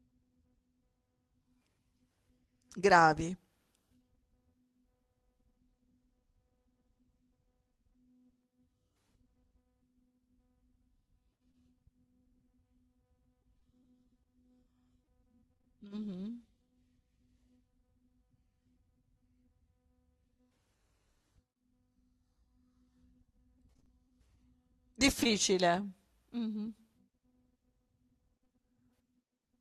Gravi. Mhm. Difficile. Mhm.